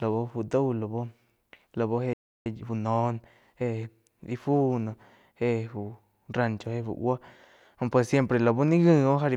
lau fu dau lau lau éh fu noh éh íh fu noh éh fu rancho éh fu búo jo pues siempre lau ni ngi oh